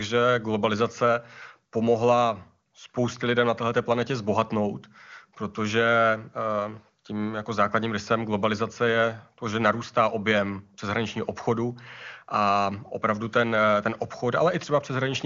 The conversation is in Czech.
že globalizace pomohla spoustě lidem na této planetě zbohatnout, protože eh, tím jako základním rysem globalizace je to, že narůstá objem přeshraničního obchodu, a opravdu ten, ten obchod, ale i třeba přeshraniční